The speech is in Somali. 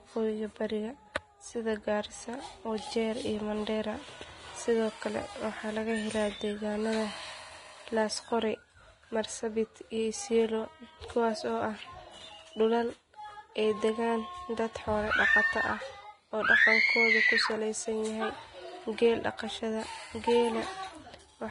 waqooyi bari sida garissa wajir iyo mandera sidoo kale waxaa laga helaa deegaannada laasqoray marsabit iyo isiola kuwaas oo ah dhulal ay dagaan dad xoola dhaqata ah oo dhaqankoodu ku saleysan yahay geel dhaqashada geela